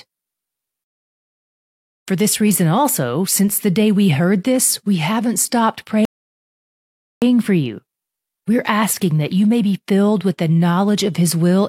For this reason, also, since the day we heard this, we haven't stopped praying for you we're asking that you may be filled with the knowledge of His will